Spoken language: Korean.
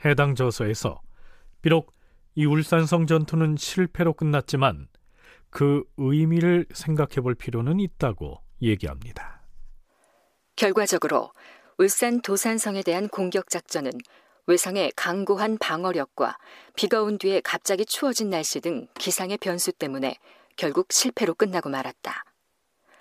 해당 저서에서 비록 이 울산성 전투는 실패로 끝났지만 그 의미를 생각해 볼 필요는 있다고 얘기합니다. 결과적으로 울산 도산성에 대한 공격 작전은 외상의 강고한 방어력과 비가 온 뒤에 갑자기 추워진 날씨 등 기상의 변수 때문에 결국 실패로 끝나고 말았다.